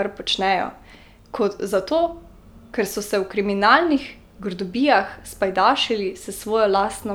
kar počnejo, kot zato, ker so se v kriminalnih grdobijah spajdašili s svojo lastno